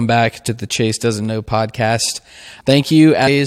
back to the Chase Doesn't Know podcast. Thank you, as always,